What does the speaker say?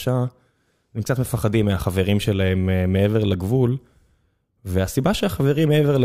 יבשה, הם קצת מפחדים מהחברים שלהם אה, מעבר לגבול, והסיבה שהחברים מעבר